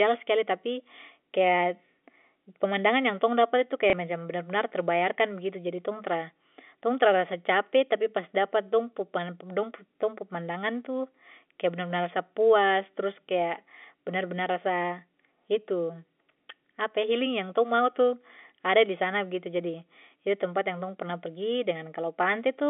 skali tapi kaya pemandangan yang tong dapat itu macam benar benar terbayarkan begitu jadi tong tra tong tra rasa cape tapi pas dapat dong pu pe dong pu tong pu pemandangan itu kaya benar benar ras puas trus kaya benar benar rasa itu apa healing yang tong mau ada disana begitu jadi itu tempat yang tong pernah pergi dan kalo pante